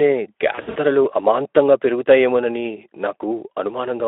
gas ధరలు అమాంతంగా పెరుగుతాయేమోనని నాకు అనుమానంగా